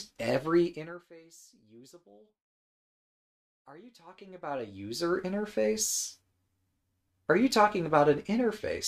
every interface usable? Are you talking about a user interface? Are you talking about an interface